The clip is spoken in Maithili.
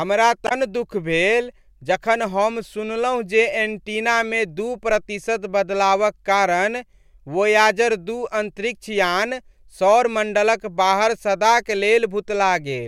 हमरा तखन दुख भेल जखन हम सुनलहुँ जे एन्टीनामे दू प्रतिशत बदलावक कारण वोयाजर दू अन्तरिक्ष यान सौर मण्डलक बाहर सदाक लेल भुतला गेल।